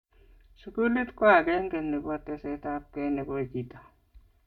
sukulit ko akenge nebo tesetabkei nebo chito